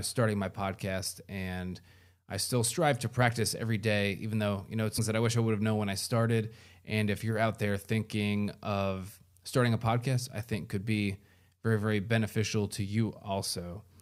was starting my podcast, and I still strive to practice every day, even though you know it's that I wish I would have known when I started, and if you're out there thinking of starting a podcast, I think could be very, very beneficial to you also.